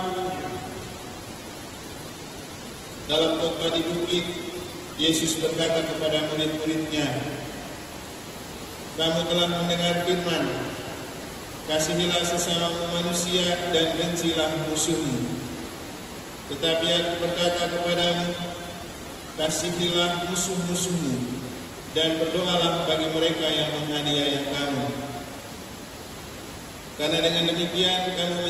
Dalam khotbah di bukit, Yesus berkata kepada murid-muridnya, "Kamu telah mendengar firman, Kasihilah sesama manusia dan bencilah musuhmu. Tetapi aku berkata kepadamu, kasihilah musuh-musuhmu dan berdoalah bagi mereka yang menganiaya kamu. Karena dengan demikian kamu